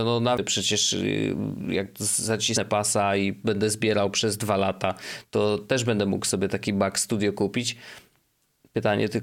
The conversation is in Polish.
no, nawet sobie przecież y, jak zacisnę pasa i będę zbierał przez dwa lata, to też będę mógł sobie taki Mac Studio kupić Pytanie tylko,